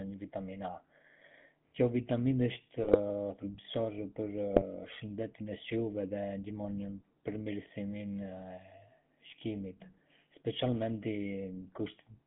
në vitaminë A. Kjo vitaminë është thelbësore për shëndetin e syve dhe ndihmon në përmirësimin e shikimit, specialmente në kushte